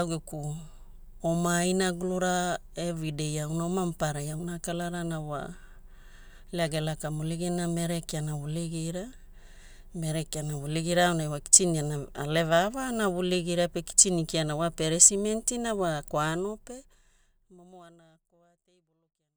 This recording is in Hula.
geku oma inagulura everyday auna oma mapararai auna akalara wa ila gelaka muligina mereki ana vuligira aunai wa kitini kiana wa pere simenti na wa kwano pe momo ana akoa teibolo kiana